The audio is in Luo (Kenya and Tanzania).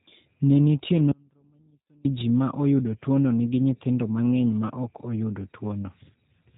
Ne nitie ni ji ma oyudo tuo no nigi nyithindo mang�eny ma ok oyudo tuo no.